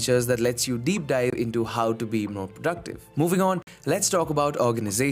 features that lets you deep dive into how to be more productive. Moving on, let's talk about organization.